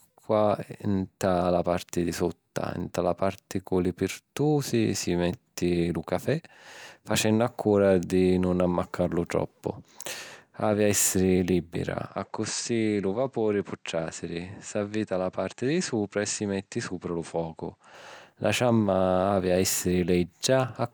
l’acqua nta la parti di sutta. Nta la parti cu li pirtusi si metti lu cafè, facennu accura di nun ammaccallu troppu. Havi a èssiri lìbira, accussì lu vapuri po tràsiri. S’avvita la parti di supra e si metti supra lu focu. La ciamma havi a èssiri leggia,